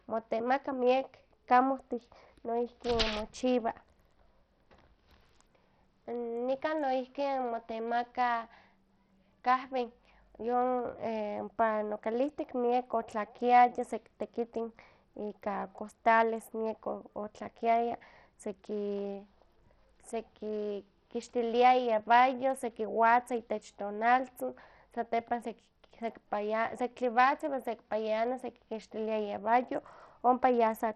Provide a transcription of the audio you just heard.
motemaka miek kamohtih, noihki mochiwa. Nikan noihki motemaka kahwen, yon ompa nokalihtik miak otlakiaya sekitekitin, ika costales miek otlakiaya seki- sekikixtilia iewayo, sekiwatza itech tonaltzin, satepan seki- sekitliwatza iwan sekipayana, sekikixtilia iewayo, ompa ya sa